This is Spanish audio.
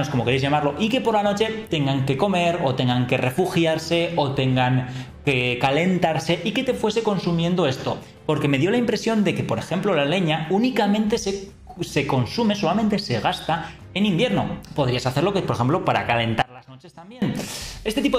como queréis llamarlo, y que por la noche tengan que comer o tengan que refugiarse o tengan que calentarse y que te fuese consumiendo esto. Porque me dio la impresión de que, por ejemplo, la leña únicamente se se consume, solamente se gasta en invierno. Podrías hacerlo, que, por ejemplo, para calentar las noches también. Este tipo